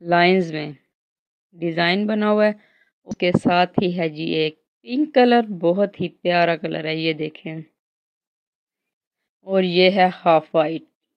lines में design बना हुआ है इसके साथ ही है जी एक पिंक कलर बहुत ही प्यारा कलर है ये देखें और ये है हाफ वाइट